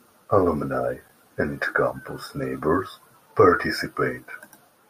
alumni and campus neighbors participate.